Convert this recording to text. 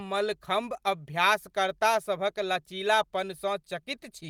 मलखम्ब अभ्यासकर्तासभक लचीलापनसँ चकित छी!